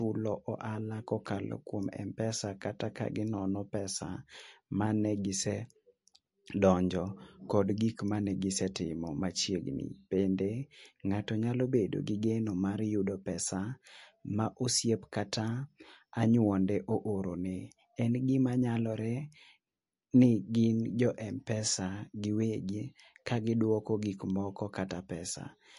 gichulo ohala kokalo kuom m-pesa kata ka ginono pesa mane gise donjo kod gik mane gisetimo machiegni. Bende ng'ato nyalo bedo gi geno mar yudo pesa ma osiep kata anyuonde oorone. En gima nyalore ni gin jo m- pesa giwegi ka giduoko gik moko kata pesa.